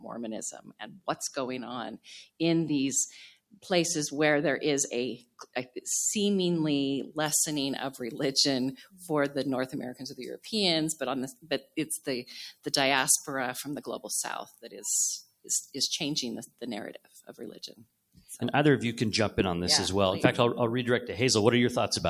Mormonism and what's going on in these places where there is a, a, seemingly lessening of religion for the North Americans or the Europeans, but on the, but it's the the diaspora from the global South that is is, is changing the, the narrative of religion. So. And either of you can jump in on this yeah, as well. Please. In fact, I'll, I'll, redirect to Hazel. What are your thoughts about